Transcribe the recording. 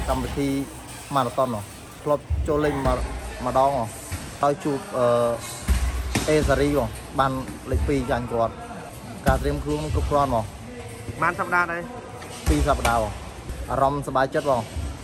កម្មវិធីម៉ារ៉ាតុនក្លឹបចូលលេងមកម្ដងហើយជួបអឺអេសារីបានលេខ2ចាញ់គាត់ការត្រៀមខ្លួនគ្រប់គ្រាន់មកបានសប្តាហ៍នេះ2សប្តាហ៍បងអារម្មណ៍សប្បាយចិត្តបង